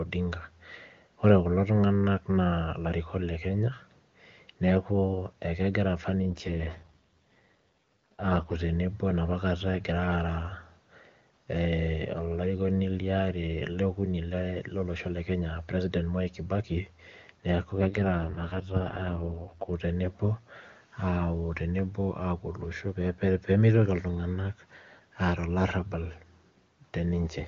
Odinga. Ore kulo tung'anak naa ilarikok le Kenya, neeku ekegira apa ninche aku tenebo enapa kata egira aara olarikoni liare liokuni lolosho le Kenya president Mwai Kibaki, neku kegira nakata aku tenebo, aku tenebo au olosho pemitoki iltung'anak aata olarrabal teninche.